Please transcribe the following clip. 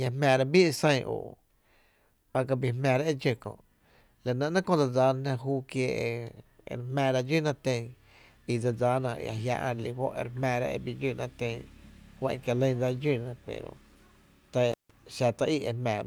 jiⱥ’ jmⱥⱥra bíí e san o e a ka’ bii jmⱥⱥra e dxó kö, la nɇ ‘nɇɇ’ köö e lyna jná júú kiee’ e re jmⱥⱥra dxúna ten y dse dsáána e jia’ re li juó’ e re jmⱥⱥra e dxúna ten ju’an kie’ lyna dxúna pero xa tý í’ e jmⱥⱥra